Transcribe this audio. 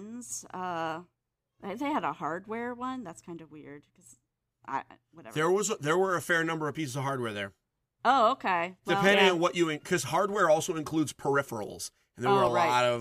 Uh, they had a hardware one. That's kind of weird because I whatever. There was a, there were a fair number of pieces of hardware there. Oh, okay. Well, Depending yeah. on what you because hardware also includes peripherals, and there oh, were a oh, right. lot of